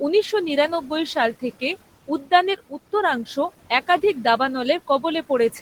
উনিশশো নিরানব্বই সাল থেকে উদ্যানের উত্তরাংশ একাধিক দাবানলের কবলে পড়েছে।